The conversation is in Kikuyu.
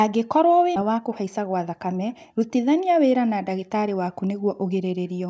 Angĩkorwo wĩna wa kũhaica gwa thakame rutithania wĩra na ndagĩtarĩ waku nĩguo ũgĩrĩrĩrio